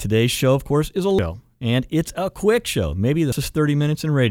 today's show, of course, is a show. And it's a quick show, maybe the fastest 30 minutes in radio